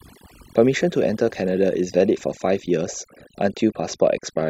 permission to enter Canada is valid for five years until passport